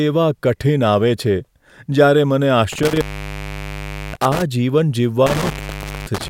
એવા કઠીન આવે છે, જ્યારે મને આશ્ચર્ય જીવન જીવવાનો